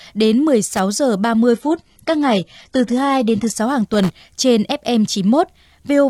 đến 16 giờ 30 phút các ngày từ thứ hai đến thứ sáu hàng tuần trên FM 91,